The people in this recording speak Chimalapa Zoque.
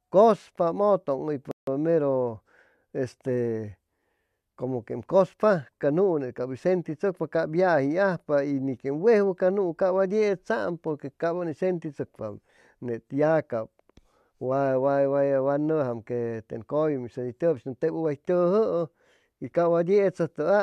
cuspa um utun' juypa meru cumu que um cuspa ca nu'u ney uy senti tsuepa cab wa yetsa'a pur que cab u ni sentitsucpa ya wa nuja'am que ten cuyumi is uy tujupa si nu teb u way uy tuju'u cab wa yetsatuwa